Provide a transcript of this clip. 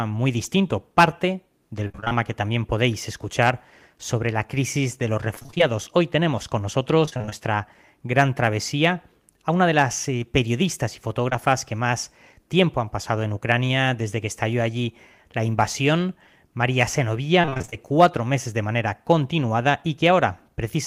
muy distinto, parte del programa que también podéis escuchar sobre la crisis de los refugiados. Hoy tenemos con nosotros en nuestra Gran Travesía a una de las eh, periodistas y fotógrafas que más tiempo han pasado en Ucrania desde que estalló allí la invasión. María Senovilla, más de cuatro meses de manera continuada y que ahora,